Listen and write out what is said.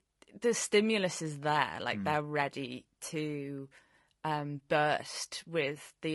the stimulus is there, like mm. they're ready to um, burst with the